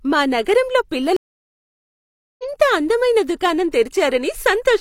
మా నగరంలో పిల్లల ఇంత అందమైన దుకాణం తెరిచారని సంతోషంగా